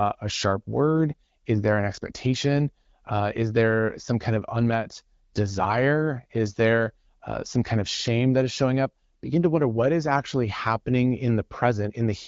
a sharp word? Is there an expectation? Uh, is there some kind of unmet desire? Is there uh, some kind of shame that is showing up? Begin to wonder what is actually happening in the present, in the